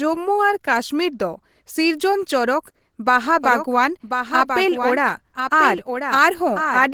ᱡᱚᱢᱢᱩ ᱟᱨ ᱠᱟᱥᱢᱤᱨ ᱫᱚ ᱥᱤᱨᱡᱚᱱ ᱪᱚᱨᱚᱠ, ᱵᱟᱦᱟ ᱵᱟᱜᱽᱣᱟᱱ, ᱟᱯᱮᱞ ᱚᱲᱟᱜ ᱟᱨ ᱟᱨᱦᱚᱸ ᱟᱹᱰᱤ